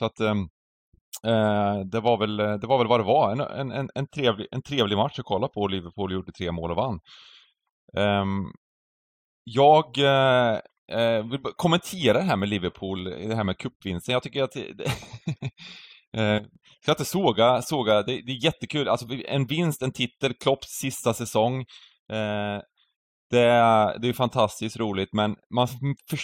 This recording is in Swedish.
Så att ehm, Eh, det, var väl, eh, det var väl vad det var. En, en, en, trevlig, en trevlig match att kolla på. Liverpool gjorde tre mål och vann. Eh, jag eh, eh vill kommentera det här med Liverpool, det här med cupvinsten. Jag tycker att... Eh, ska inte såga, såga. Det, det, är jättekul. Alltså, en vinst, en titel, Klopps sista säsong. Eh, det, det är fantastiskt roligt, men man